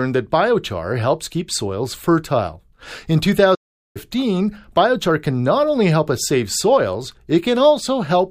learned that biochar helps keep soils fertile. In 2015, biochar can not only help us save soils, it can also help